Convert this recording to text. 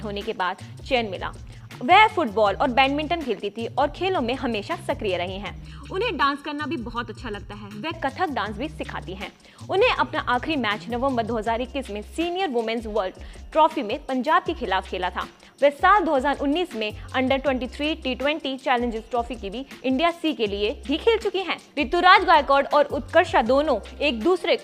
होने के बाद चयन मिला वह फुटबॉल और बैडमिंटन खेलती थी और खेलों में हमेशा सक्रिय रही हैं उन्हें डांस करना भी बहुत अच्छा लगता है वह कथक डांस भी सिखाती हैं उन्हें अपना आखिरी मैच नवंबर 2021 में सीनियर वुमेन्स वर्ल्ड ट्रॉफी में पंजाब के खिलाफ खेला था वे साल 2019 में under 23 T twenty challenges trophy की भी इंडिया सी के लिए भी खेल चुकी हैं। ऋतुराज गायकॉड और उत्कर्षा दोनों एक दूसरे